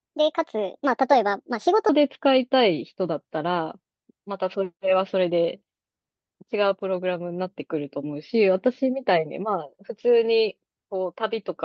で、かつ、まあ例えば、まあ仕事で使いたい人だったら、またそれはそれで違うプログラムになってくると思うし、私みたいに、まあ普通に、こう旅と